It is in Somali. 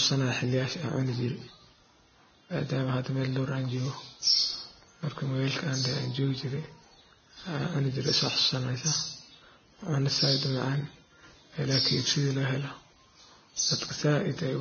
la bixiyo si loo soo jiito macaamiil badan. Maqaaxiyo badan ayaa tartan ugu jira